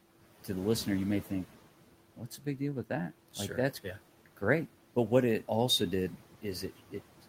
to the listener you may think what's the big deal with that like sure. that's yeah. great but what it also did is it it